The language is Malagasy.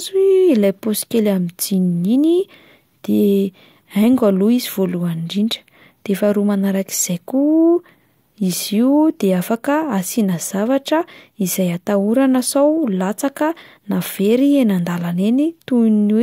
azy ilay paosy kely amin'ny jeans iny de haingo aloha izy voalohany indrindra, de faharoa manarak'izay koa izy io de afaka asiana zavtra izay atahorana sao latsaka na very eny an-dàlana eny toy ny hoe